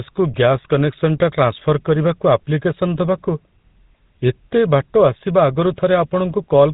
gas କନେକ୍ସନଟା transfer କରିବାକୁ application ଦବାକୁ ଏତେ ବାଟ ଆସିବା ଆଗରୁ ଥରେ ଆପଣଙ୍କୁ କଲ୍